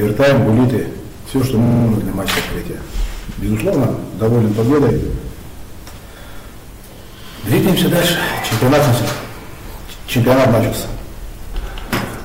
овертайм, булиты, все, что нужно для матча открытия. Безусловно, доволен победой. Двигаемся дальше. Чемпионат начался. Чемпионат начался.